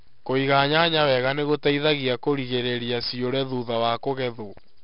Kũiga nyanya wega nĩ gũteithagia kũgirĩrĩria ciũre thutha wa kũgethũo.